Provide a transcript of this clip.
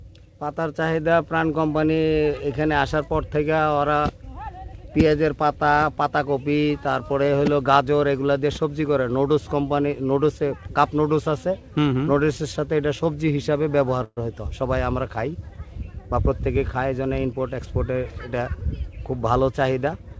পাতার চাহিদা প্রাণ কোম্পানি এখানে আসার পর থেকে ওরা পেঁয়াজের পাতা পাতাকপি তারপরে হলো গাজর এগুলো দিয়ে সবজি করে নুডলস কোম্পানি নুডলসে কাপ নুডলস আছে নুডলসের সাথে এটা সবজি হিসাবে ব্যবহার হতো সবাই আমরা খাই বা প্রত্যেকে খায় জন্য ইম্পোর্ট এক্সপোর্টে এটা খুব ভালো চাহিদা